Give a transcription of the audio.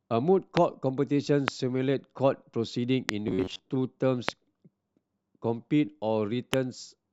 a moot court competition simulate court proceeding in which two teams compete on written